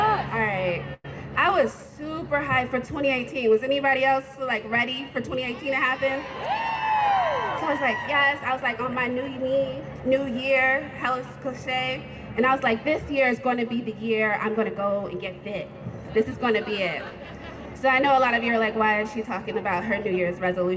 All right. I was super hyped for 2018. Was anybody else like ready for 2018 to happen? So I was like, yes. I was like on my new year, new year, Hellas cliche. And I was like, this year is going to be the year I'm going to go and get fit. This is going to be it. So I know a lot of you are like, why is she talking about her New Year's